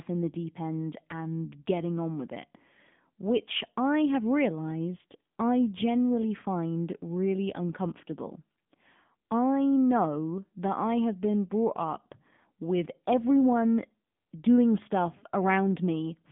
in the deep end and getting on with it, which I have realised I generally find really uncomfortable. I know that I have been brought up with everyone doing stuff around me